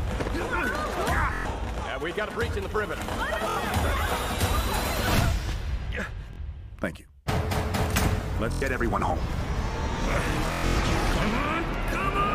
we we got a breach in the perimeter. Thank you. Let's get everyone home.